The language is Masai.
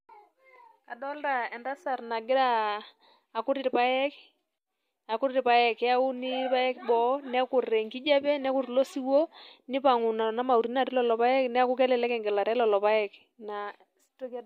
Adolta entasat nagiraa akut irpaek, akut irpaek. Keuni irpaek boo, nekut enkijape, nekut ilo siwuo, nipang'u nena mauti natii lelo paek, neku kelelek egelata elelo paek. Ina toki